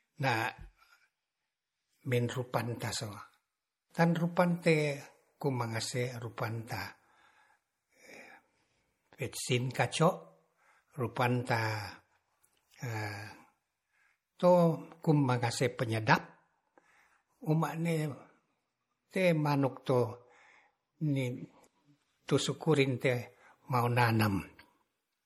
na ben rupan taso tan rupante kumangase rupanta petsin kaco rupanta to ku mangase penyedap uma'ne te manuk to tusukurin te maunanam